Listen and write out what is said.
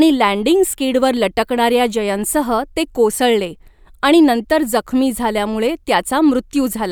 आणि लँडिंग स्किडवर लटकणाऱ्या जयनसह ते कोसळले आणि नंतर जखमी झाल्यामुळे त्याचा मृत्यू झाला.